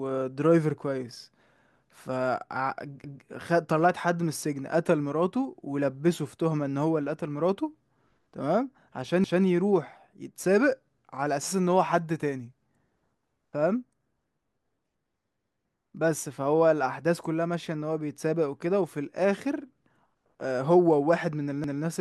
ودرايفر كويس فطلعت حد من السجن قتل مراته ولبسه في تهمة ان هو اللي قتل مراته تمام عشان يروح يتسابق على اساس ان هو حد تاني فاهم بس فهو الاحداث كلها ماشية ان هو بيتسابق وكده وفي الاخر آه، هو وواحد من الناس